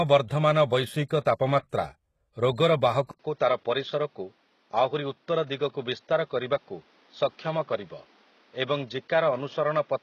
କ୍ରମବର୍ଦ୍ଧମାନ ବୈଶ୍ୱିକତାପମାତ୍ରା ରୋଗର ବାହକକୁ ତାର ପରିସରକୁ ଆହୁରି ଉତ୍ତର ଦିଗକୁ ବିସ୍ତାର କରିବାକୁ ସକ୍ଷମ କରିବ, ଏବଂ ଜିକାର ଅନୁସରଣ ପଥ